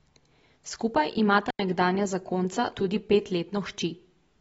Skupaj imata nekdanja zakonca tudi petletno hči.